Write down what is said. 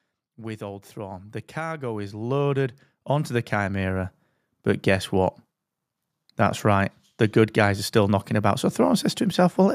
with old Thrawn. The cargo is loaded onto the Chimera, but guess what? That's right. The good guys are still knocking about. So Thrawn says to himself, well,